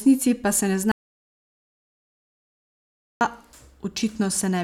resnici pa se ne znam očitno se ne